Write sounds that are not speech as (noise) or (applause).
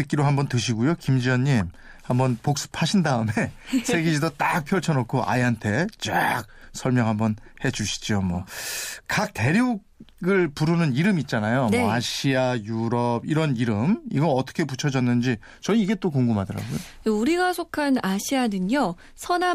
듣기로 한번 드시고요. 김지현님 한번 복습하신 다음에 (laughs) 세계지도 딱 펼쳐놓고 아이한테 쫙 설명 한번 해주시죠. 뭐 각 대륙을 부르는 이름 있잖아요. 뭐 네. 뭐 아시아, 유럽 이런 이름 이거 어떻게 붙여졌는지 저는 이게 또 궁금하더라고요. 우리가 속한 아시아는요